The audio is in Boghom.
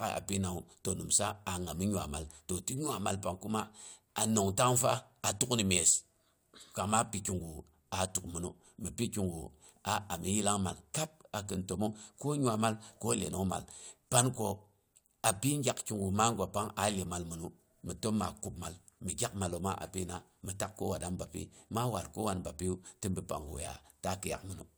laaghai a pinawu to nimsa a ami nuwayimal to ti nuwaiyimal pang kuma a nongtangfa a tuk ni mess. kang ma pi kigu a tuk minnu mi pi ki gu a ami yillangmal kab. Akhin tommong ko nuwaiyimal ko lenongmal pan ko api gyak kigu ma gwa pang a lemal mhinu mhi, ma kuɓmal mhi gyak mallomma a pina mi tak ko wanna ni bapi ma wad ko wan ni bapiwu tin bi panggu ya ta kiyak minu.